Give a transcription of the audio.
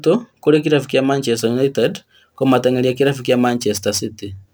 kũrĩ kĩrabu gĩa Manchester United kũmateng'eria kĩrabu kĩa Manchester City